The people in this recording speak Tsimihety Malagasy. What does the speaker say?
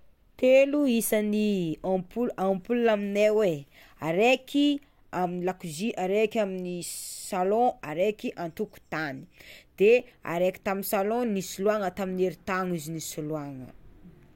Telo isan'ny ampol- ampola aminay e, araiky amy lakozia, araiky araiky amin'ny salon, araiky an-tokotany; de araiky tamy salon nisoloagna tamin'ny eritaogno izy nisoloagna.